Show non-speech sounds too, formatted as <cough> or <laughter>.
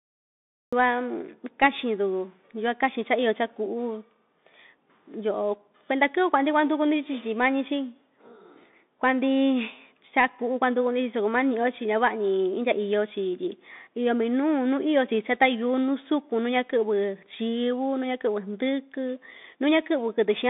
ta yuva kaxɨn tuku yuva kaxɨn cha iyo chaꞌa kuꞌu yoꞌo kuenda kɨvɨ kuaꞌa‑ndi kuanaa nduku‑ndi chichi mañi‑chi <noise> kuaꞌa‑ndi chaa kuꞌu kuaduku‑ndi chii‑chi suu mañiꞌi‑yo chiichi ñavaꞌañi indya iyo‑chi tyi iyo minuu nuu iyo‑chi nuu sukun nuu naa kɨꞌvi chiu nuu ñakɨꞌvɨ ndɨkɨ nuu ñaa kiꞌvi kɨtɨ xaan